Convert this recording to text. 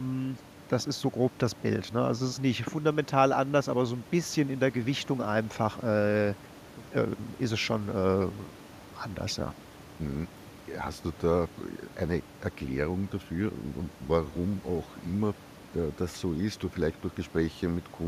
Ähm, das ist so grob das Bild. Ne? Also es ist nicht fundamental anders, aber so ein bisschen in der Gewichtung einfach äh, äh, ist es schon äh, anders, ja. Mhm. Hast du da eine Erklärung dafür, und warum auch immer das so ist, du vielleicht durch Gespräche mit